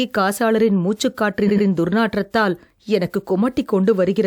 காசாளரின் மூச்சுக்காற்றின் துர்நாற்றத்தால் எனக்குக் குமட்டிக் கொண்டு வருகிறது.